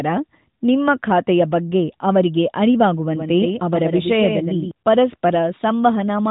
ನಿಮ್ಮ ಖಾತೆಯ ಬಗ್ಗೆ ಅವರಿಗೆ ಅರಿವಾಗುವಂತೆ ಅವರ ವಿಷಯದಲ್ಲಿ ಪರಸ್ಪರ ಸಂವಹನ